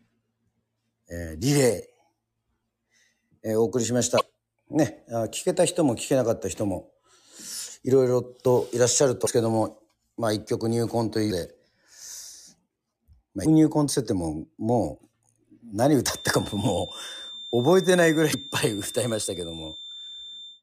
えー、リレー、えー、お送りしました。ね、聞けた人も聞けなかった人も、いろいろといらっしゃるとすけども、まあ一曲入魂といで、まあ入魂って言っても、もう何歌ったかももう覚えてないぐらっぱい歌いましたけども。